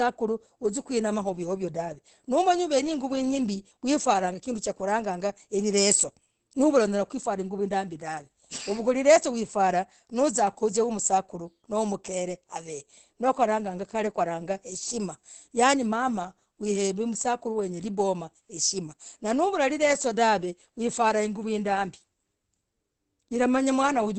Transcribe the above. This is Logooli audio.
kusakuruu. huzie kwihimah, hovyo dahvee. noo. umanya ulinaiguvoo hiimbii. noo. furagakinduukwalagaga, hileso, uvuguli lileso, hufwarah. niuziakwamsakuru. noo. mkere avammm. kinduu. karekwaragaga heshima yani. mamah. namsakuru havoo heshima. nauvulah. iguvoo. lileso fwara hindambii. ilamanyah mwana huyu